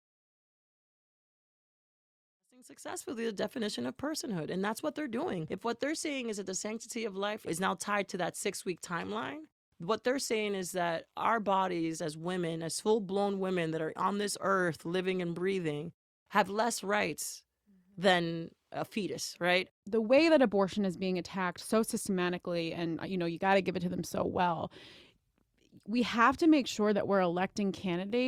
goes back to like testing and contesting successfully the definition of personhood, and that's what they're doing. If what they're saying is that the sanctity of life is now tied to that six week timeline, what they're saying is that our bodies as women, as full blown women that are on this earth living and breathing, have less rights than a fetus, right? The way that abortion is being attacked so systematically and you know, you got to give it to them so well we have to make sure that we're electing candidates